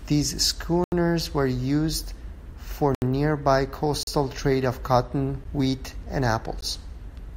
These schooners were used for nearby coastal trade of cotton, wheat and apples.